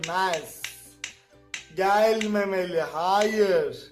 Gelmez. Gelmemeli. Hayır.